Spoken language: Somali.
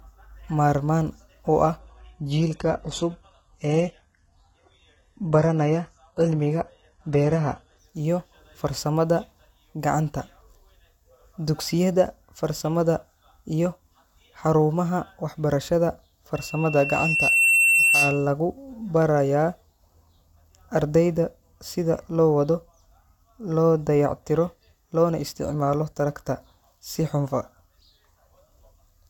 maarmaan u ah jiilka cusub ee baranaya cilmiga beeraha iyo farsamada gacanta. Dugsiyada farsamada iyo xarumaha waxbarashada farsamada gacanta waxaa lagu barayaa ardayda sida loo wado, loo dayactiro, loona isticmaalo tractor si hufan.